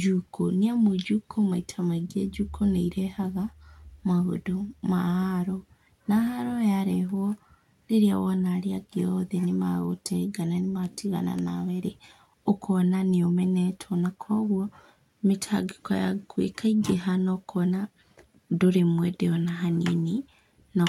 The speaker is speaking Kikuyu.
njukũ, nĩamu njukũ maita maingĩ njukũ nĩirehaga maũndũ ma haro. Na, haro yarehwo rĩrĩa wona arĩa angĩ othe nĩmagũtenga na nĩmatigana nawe-rĩ, ũkona nĩũmenetwo na kuoguo mĩtangĩko yaku ĩkaingĩha na ũkona ndũrĩ mwende ona hanini na